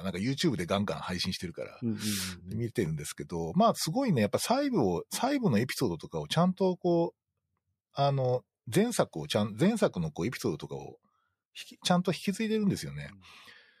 なんか YouTube でガンガン配信してるから、見てるんですけど、まあすごいね、やっぱ細部を、細部のエピソードとかをちゃんとこう、あの、前作をちゃん、前作のこうエピソードとかをちゃんと引き継いでるんですよね。